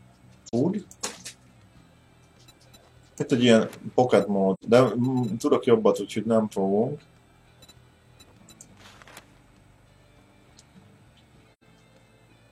Food. Itt egy ilyen pocket mód, de tudok jobbat, úgyhogy nem fogunk.